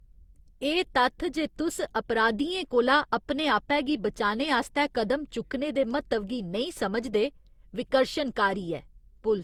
एह् तत्थ जे तुस अपराधियें कोला अपने आपै गी बचाने आस्तै कदम चुक्कने दे म्हत्तव गी नेईं समझदे, विकर्शनकारी ऐ। पुलस